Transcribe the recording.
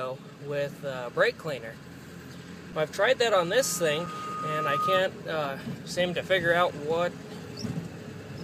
go with uh, brake cleaner. I've tried that on this thing and I can't uh, seem to figure out what